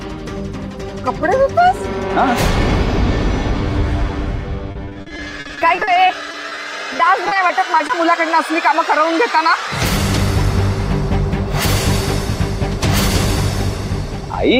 कपडे धुतोस हा काय काय लाज नाही वाटत माझ्या मुलाकडनं असली कामं करवून घेताना आई